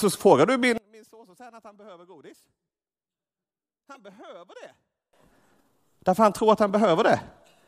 frågar du min, min son så säger han att han behöver godis. Han behöver det! Därför han tror att han behöver det.